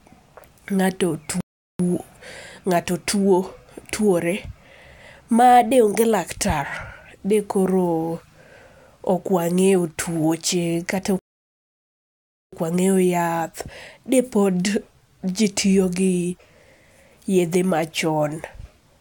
mang'ato tuwo, tuwore ma deonge laktar, dekoro ok wang'eyo tuoche kata ok wang'eyo yath. De pod ji tiyogi yedhe machon,